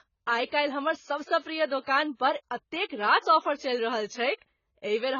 आइकाल्हि हमर सबसँ प्रिय दोकान पर एतेक रास ऑफर चलि रहल छैक। एहि बेर